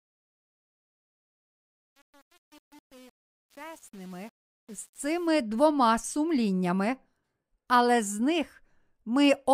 істини. Ми повинні бути чесними з цими двома сумліннями, але з них ми